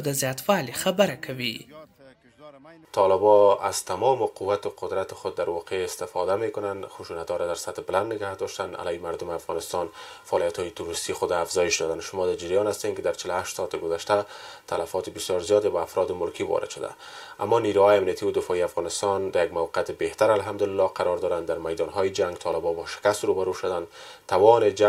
د زیاتوالي خبره کوي طالبا از تمام قوت و قدرت خود در واقع استفاده کنند خشونت را در سطح بلند نگه داشتن علی مردم افغانستان فعالیت های توریستی خود افزایش دادند شما در جریان هستین که در 48 ساعت گذشته تلفات بسیار زیاد به افراد ملکی وارد شده اما نیروهای امنیتی و دفاعی افغانستان در یک موقعیت بهتر الحمدلله قرار دارند در میدان های جنگ طالبا با شکست روبرو شدند توان